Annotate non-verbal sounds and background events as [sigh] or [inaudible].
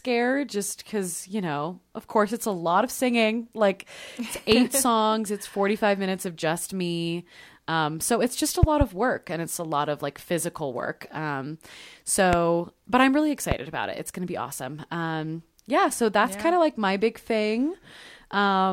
scared just because, you know, of course, it's a lot of singing. Like, it's eight [laughs] songs, it's 45 minutes of just me. Um, so it's just a lot of work and it's a lot of like physical work. Um, so, but I'm really excited about it. It's going to be awesome. Um, yeah, so that's yeah. kind of like my big thing. Um,